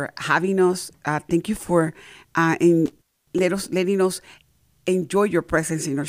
having us. Uh, thank you for uh, in, let us, letting us enjoy your presence in our